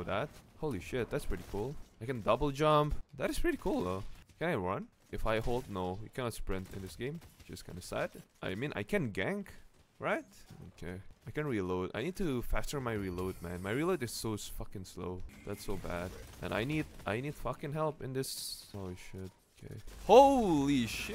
that. Holy shit, that's pretty cool. I can double jump, that is pretty cool though. Can I run? If I hold, no, you cannot sprint in this game, which is kind of sad. I mean, I can gank, right? Okay, I can reload. I need to faster my reload, man. My reload is so fucking slow. That's so bad. And I need, I need fucking help in this. Holy oh, shit. Okay. Holy shit,